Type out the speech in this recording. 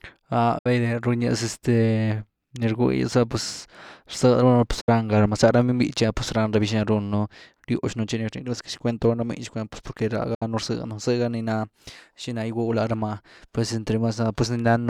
Áh, bayde runiaz este, nii rgúuyas ah pues rzëdy ru ramá pues rán gá rama, zá ra miny býtxy ah, pues rán rabí xiná riennú rywx un txi ni rnii raba txicwen tond ra miny pues por que danëen ganu rzëdy nu’, zëgá ni ná xiná gygwëw láa ramá, pues entre mas